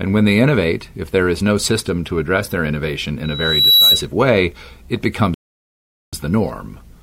And when they innovate, if there is no system to address their innovation in a very decisive way, it becomes the norm.